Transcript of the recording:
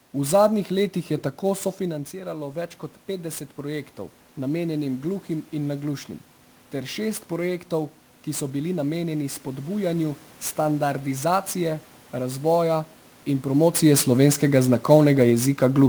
V zadnjih letih je tako sofinanciralo več kot petdeset projektov, namenjenih gluhim in naglušnim, ter šest projektov, ki so bili namenjeni spodbujanju standardizacije, razvoja in promocije slovenskega znakovnega jezika